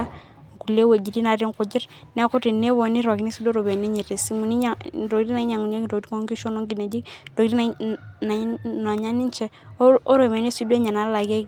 nkule wejitin natii nkujit, naaku tenelo neiruakini sii duo iropiyiani enye te esimu, neinyang'u ntokitin nainyang'unyeki ntokitin e nkishu o noonkineji, ntokitin naanya ninche, ore peyie si duo ninye nalaakieki